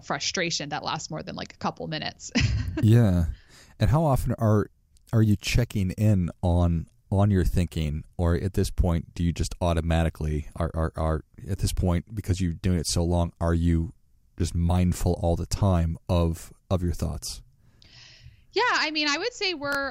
frustration that lasts more than like a couple minutes. yeah. And how often are are you checking in on on your thinking, or at this point, do you just automatically are are, are at this point because you're doing it so long, are you just mindful all the time of of your thoughts? Yeah, I mean, I would say we're,